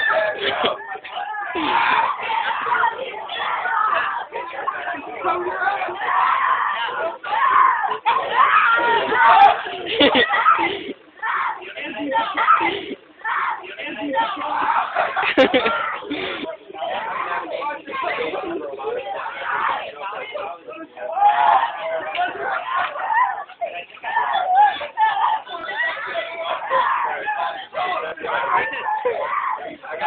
ha ha. you guys